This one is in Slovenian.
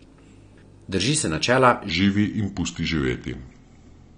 Drži se načela živi in pusti živeti.